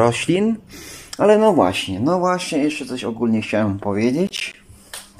roślin. Ale no właśnie, no właśnie, jeszcze coś ogólnie chciałem powiedzieć.